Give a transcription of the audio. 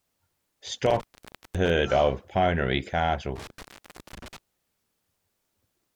Stoker heard of the Poenari Castle.